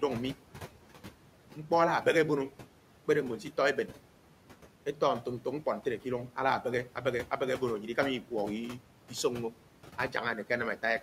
idúk mi ñkpo àlà abehé aninó akpédé mbón siri èbén, etọ ntok-ntok ñtele ki-ilúng alábehe, abéhé, abéhé bónó ájid ikámá ịkwọ isóngo, anyañ anéké anám ata